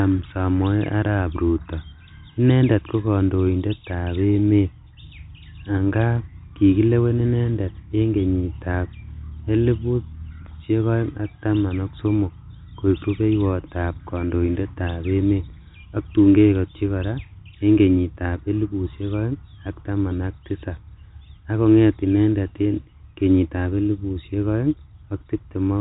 Samoe Arap Ruto inendet kokondoindetab emet angap kikilewen inendet en kenyitab elipushek oeng ak taman ok somok koik rupeiwotab kondoindetab emet ak tun keketchi koraa en kenyitab elipushek oeng ak taman ak tisab, ak konget inendet en kenyitab elipushek oeng ak tiptem